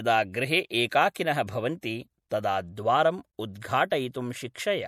यदा गृहे एकाकिनः भवन्ति, तदा द्वारम् उद्घाटयितुं शिक्षय